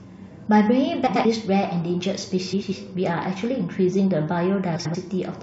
by bringing back this rare endangered species we are actually increasing the biodiversity of